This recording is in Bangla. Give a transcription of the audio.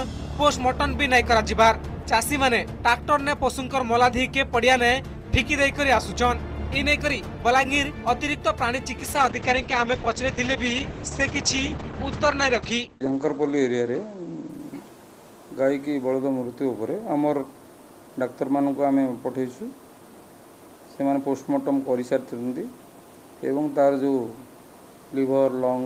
পোস্টমর্টম বি নাই করা যাবার চাষী মানে ট্রাক্টর নে পশুঙ্কর পড়িয়া নে ফিকি দেই করে আসুছন ই নেই করে বলাঙ্গীর অতিরিক্ত প্রাণী চিকিৎসা অধিকারীকে আমি পচরে থিলে বি সে কিছি উত্তর নাই রাখি জঙ্করপল্লী এরিয়ারে গাই কি বলদ মৃত্যু উপরে আমার ডাক্তার ডাক্তারমানকু আমি পঠাইছু से पोस्टमर्टम कर सारी तार जो लिवर लंगस